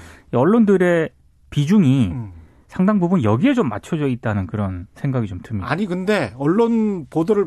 언론들의 비중이 음. 상당 부분 여기에 좀 맞춰져 있다는 그런 생각이 좀 듭니다. 아니 근데 언론 보도를